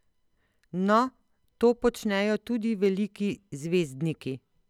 No, to počnejo tudi veliki zvezdniki!